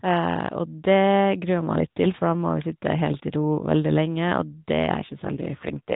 Og det gruer jeg meg litt til, for da må vi sitte helt i ro veldig lenge, og det er jeg ikke så veldig flink